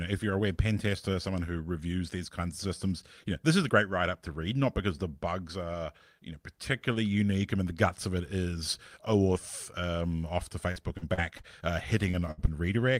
know if you're a web pen tester, someone who reviews these kinds of systems, you know this is a great write up to read. Not because the bugs are you know particularly unique. I mean the guts of it is OAuth um, off to Facebook and back, uh, hitting an open redirect